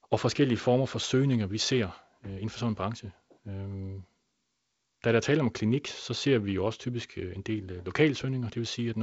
og forskellige former for søgninger, vi ser øh, inden for sådan en branche. Øh, da der taler om klinik, så ser vi jo også typisk øh, en del øh, lokale søgninger, det vil sige, at